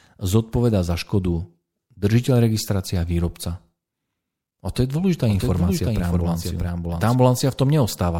zodpoveda za škodu držiteľ registrácia a výrobca. A to je dôležitá informácia pre ambulanciu. Tá ambulancia v tom neostáva